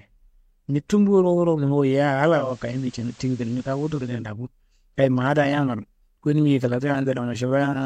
ni tummbo ruwuro cinun woyiya aa laa wakayimi cinum timi gullimia kam uturnum tena daa bo, kayi ma daa yammaro kunimi ye kelafia hamdullayi mašalla an aa